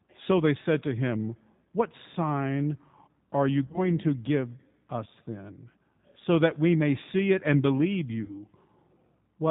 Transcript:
So they said to him, What sign are you going to give us then, so that we may see it and believe you?